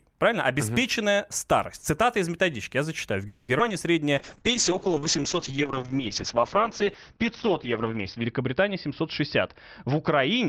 Правильно? Обеспеченная uh-huh. старость. Цитата из методички, я зачитаю. В Германии средняя пенсия около 800 евро в месяц, во Франции 500 евро в месяц, в Великобритании 760. В Украине,